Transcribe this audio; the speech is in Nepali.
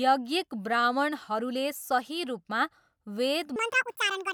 यज्ञिक ब्राह्मणहरूले सही रूपमा वेद मन्त्र उच्चारण